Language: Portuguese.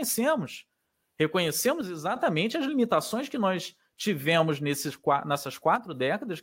reconhecemos. Reconhecemos exatamente as limitações que nós tivemos nesses, nessas quatro décadas,